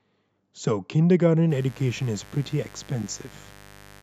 so kindergarten education is pretty expensive